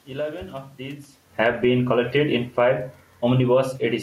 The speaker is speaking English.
Eleven of these have been collected in five omnibus